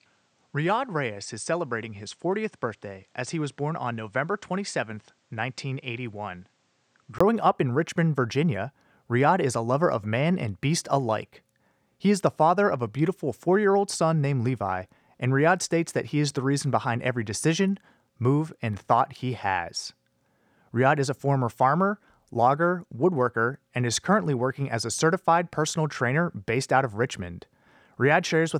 Riyad Reyes is celebrating his 40th birthday as he was born on November 27, 1981. Growing up in Richmond, Virginia, Riyad is a lover of man and beast alike. He is the father of a beautiful four year old son named Levi, and Riyad states that he is the reason behind every decision, move, and thought he has. Riyad is a former farmer, logger, woodworker, and is currently working as a certified personal trainer based out of Richmond. Riyadh shares with